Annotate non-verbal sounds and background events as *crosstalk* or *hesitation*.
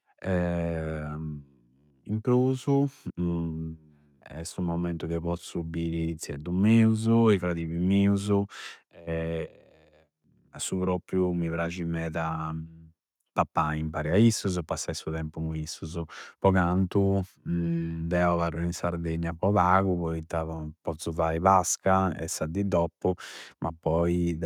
*hesitation* in prusu è su momentu in cui pozzu biri zieddu meusu e fradibi meusu *hesitation* a su propriu mi prasci meda pappai imparai a issusu e passai su tempu cu issusu. Po cantu deu aparru in Sardegna po pagu poitta pozzu fai Pasca e sa di doppu, ma poi